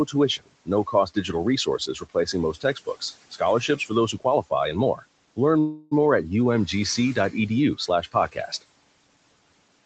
tuition, no cost digital resources replacing most textbooks, scholarships for those who qualify, and more. Learn more at umgc.edu slash podcast.